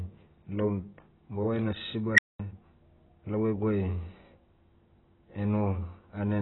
lau, vava ena sisiba lau eguai, enoho, hanainai.